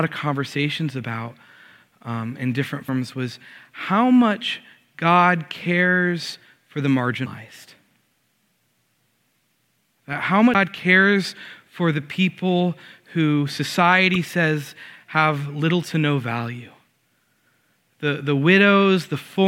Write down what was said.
of conversations about um, in different forms was how much God cares for the marginalized. Uh, how much God cares for the people who society says have little to no value. The, the widows, the